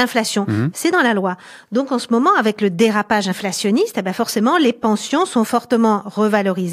l'inflation. Mmh. C'est dans la loi. Donc, en ce moment, avec le dérapage inflationniste, eh ben forcément, les pensions sont fortement revalorisées